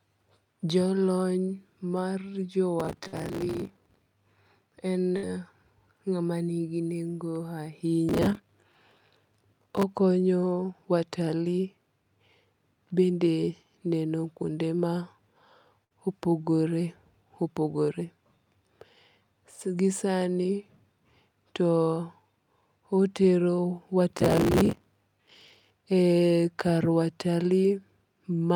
Jo lony mar jo watalii en ng'amanigi nengo ahinya. Okonyo watalii bende neno kuonde ma opogore opogore. Gi sani, to otero watalii e kar watalii ma